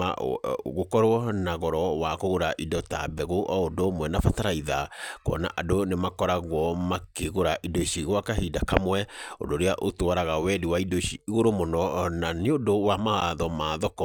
gũkorwo na goro wa kũgũra indo ta mbegũ o ũndũ ũmwe na bataraitha, kuona andũ nĩ makoragwo makĩgũra indo ici gwa kahinda kamwe, ũndũ ũrĩa ũtwaraga wendi wa indo ici igũrũ mũno. Na nĩ ũndũ wa mawatho ma thoko